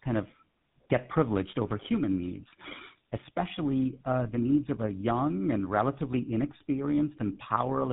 kind of get privileged over human needs, especially uh, the needs of a young and relatively inexperienced and powerless